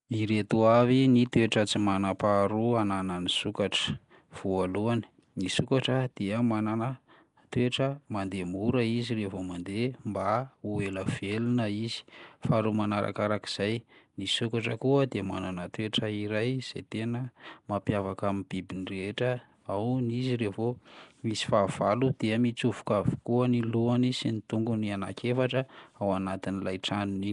Ireto avy ny toetra tsy manam-paharoa ananan'ny sokatra: voalohany, ny sokatra dia manana toetra mandeha mora izy raha vao mandeha mba ho ela velona izy; faharoa manarakarak'izay, ny sokatra koa dia manana toetra iray zay tena mampiavaka amin'ny biby rehetra, ao ny izy raha vao misy fahavalo dia mitsofoka avokoa ny lohany sy ny tongony anankiefatra ao anatin'ilay tranony